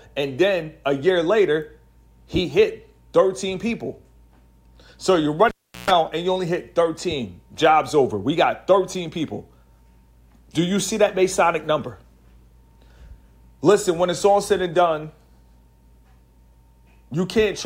and then a year later, he hit 13 people. So you're running around and you only hit 13. Job's over. We got 13 people. Do you see that Masonic number? Listen, when it's all said and done, you can't